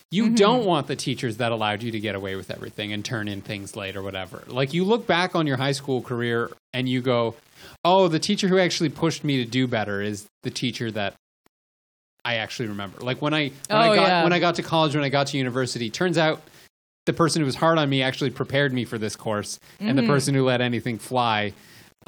You mm-hmm. don't want the teachers that allowed you to get away with everything and turn in things late or whatever. Like you look back on your high school career and you go, "Oh, the teacher who actually pushed me to do better is the teacher that I actually remember. Like when I when oh, I got yeah. when I got to college, when I got to university, turns out the person who was hard on me actually prepared me for this course, mm-hmm. and the mm-hmm. person who let anything fly,